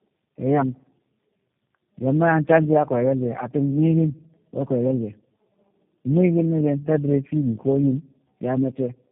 yaa yang. Yamba yang sal sa kwe̱e̱ke̱l she̱ atti̱n mwi̱i̱ki̱n we̱ kwe̱e̱ke̱l she̱ mwi̱i̱ki̱n ne̱ she̱ nta di̱rẹ fiidi ko̱ yim yaa me̱cce̱